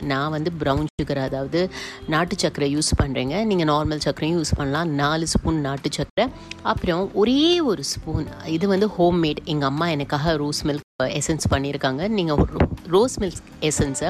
நான் வந்து brown sugar அதாவது நாட்டு சர்க்கரை யூஸ் பண்ணுறேங்க நீங்கள் நார்மல் சர்க்கரையும் யூஸ் பண்ணலாம் நாலு ஸ்பூன் நாட்டு சர்க்கரை அப்புறம் ஒரே ஒரு ஸ்பூன் இது வந்து ஹோம்மேட் எங்கள் அம்மா எனக்காக ரோஸ் மில்க் எசன்ஸ் பண்ணியிருக்காங்க நீங்கள் ரோஸ் மில்க் எசன்ஸை